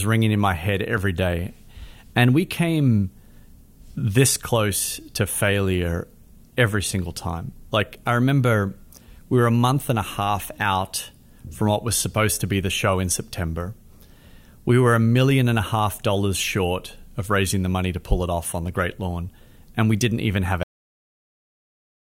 ringing in my head every day, and we came this close to failure every single time. Like I remember, we were a month and a half out from what was supposed to be the show in September. We were a million and a half dollars short of raising the money to pull it off on the Great Lawn, and we didn't even have a